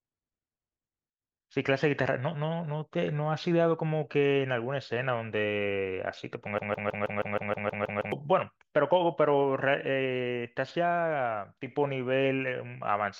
Sí, clase de guitarra. No, no, no te, no has ideado como que en alguna escena donde así te pongas co- bueno, pero como, pero re- eh, estás ya tipo nivel eh, avanzado,